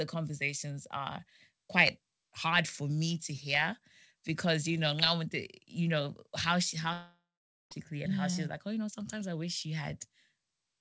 the conversations are quite hard for me to hear because you know now with the you know how she how basically and yeah. how she's like oh you know sometimes I wish you had